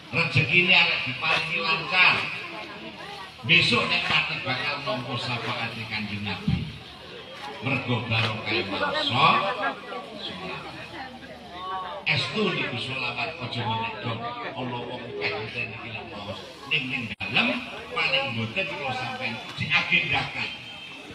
Rezeki ini arep paling lancar besok yang mati bakal nampa syafaat kanjeng nabi mergo kayak mangsa aku niku selawat aja menedo allah wong kanten iki lak maos ning ning dalem paling boten kula sampean diagendakan